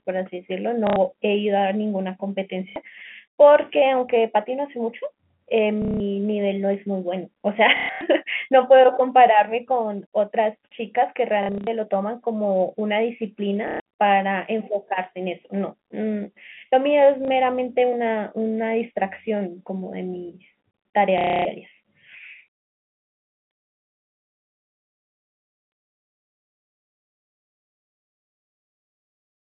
por así decirlo. No he ido a ninguna competencia porque aunque patino hace mucho, eh, mi nivel no es muy bueno. O sea, no puedo compararme con otras chicas que realmente lo toman como una disciplina. para enfocarse en eso. No, mm, lo mío es meramente una, una distracción como de mis tareas diarias.